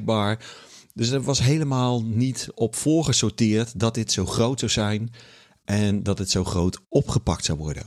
bereikbaar. Dus er was helemaal niet op voorgesorteerd dat dit zo groot zou zijn en dat het zo groot opgepakt zou worden.